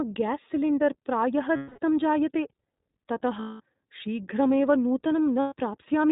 Gas cylinder प्रायः रिक्तं जायते। ततः शीघ्रमेव नूतनं प्राप्स्यामि